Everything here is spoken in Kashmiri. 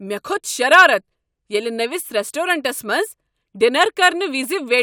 مےٚ کھوٚت شرارت ییٚلہ نٔوس ریسٹورانٹس منز ڈنر کرن وز